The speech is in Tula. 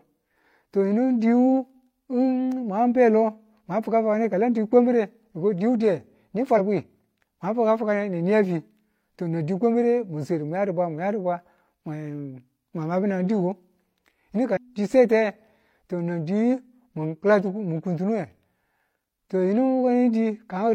to yinudiwu mwan belo mwafi̱kade a landi kwambire mwi diwu diye nifwal bwi na fukadufukane nena yafi to nan di kwambire muswedu mu yadubwa mu yadu bwa mwa mabu nanang diko yinu di swete to nan di mun kuntunu yinu wukane di kanki̱dan